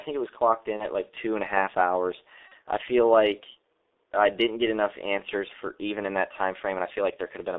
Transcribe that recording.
think it was clocked in at like two and a half hours. I feel like I didn't get enough answers for even in that time frame, and I feel like there could have been a